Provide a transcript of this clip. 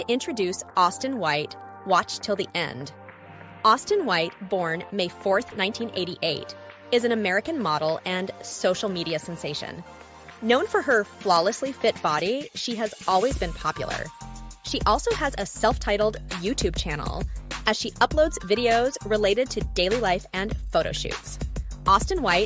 to introduce Austin White. Watch till the end. Austin White, born May 4, 1988, is an American model and social media sensation. Known for her flawlessly fit body, she has always been popular. She also has a self titled YouTube channel as she uploads videos related to daily life and photo shoots. Austin White